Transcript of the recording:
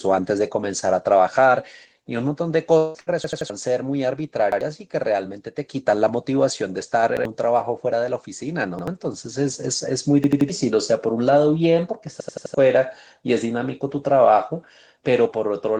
antes de comenzar a trabajar y un montón de cosas que resultan ser muy arbitrarias y que realmente te quitan la motivación de estar en un trabajo fuera de la oficina, ¿no? Entonces es, es, es muy difícil, o sea, por un lado bien porque estás por fuera y es dinámico tu trabajo, pero por otro